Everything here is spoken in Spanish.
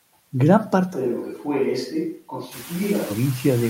Gran parte de lo que fue este constituye la provincia de